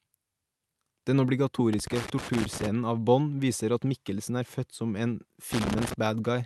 Den obligatoriske torturscenen av Bond viser at Mikkelsen er født som en filmens «bad guy».